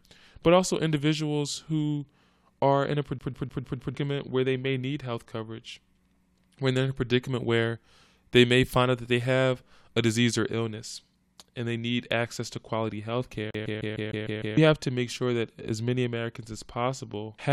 but also individuals who are in a predicament where they may need health coverage, when they're in a predicament where they may find out that they have a disease or illness and they need access to quality health care. have to make sure that as many Americans as possible